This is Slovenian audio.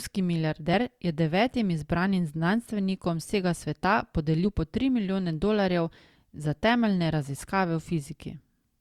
ruski milijarder, je devetim izbranim znanstvenikom z vsega sveta podelil po tri milijone dolarjev za temeljne raziskave v fiziki.